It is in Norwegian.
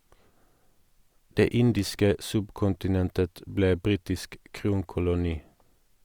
Det indiske subkontinentet ble britisk kronkoloni.